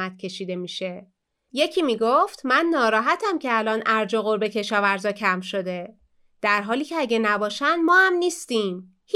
کشیده میشه. یکی میگفت من ناراحتم که الان ارج و قرب کشاورزا کم شده. در حالی که اگه نباشن ما هم نیستیم.